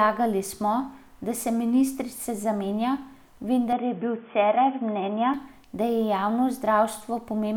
Predlagali smo, da se ministrica zamenja, vendar je bil Cerar mnenja, da je javno zdravstvo